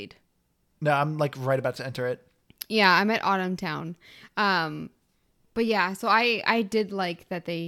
No, I'm like right about to enter it. Yeah, I'm at Autumn Town. Um, but yeah, so I I did like that they